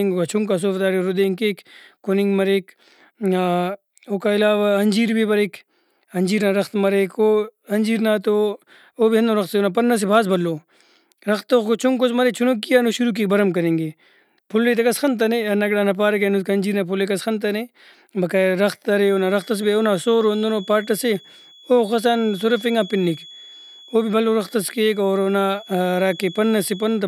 گڑا چُنکا سوف داڑے رُدینگ کیک کُننگ مریک اوکا علاوہ انجیر بھی مریک انجیر نا ڈرخت مریک او انجیر نا تو او بھی ہندنو ڈرخت سے اونا پن ئسے بھاز بھلو درخت تہ خو چنکوس مریک چُنکی آن او شروع کیک بھرم کننگ اے پھل ئے تہ کس خنتنے ہندا گڑا نا پاریکہ اینو انجیر نا پھل ئے کس خنتنے بقایا ڈرخت ارے اونا ڈرخت ئس بھی اونا سورو ہندنو پاٹ سے اوخسان سُرفنگان پنیک او بھی بھلو ڈرخت ئس کیک اور اونا ہراکہ پن سے پن تہ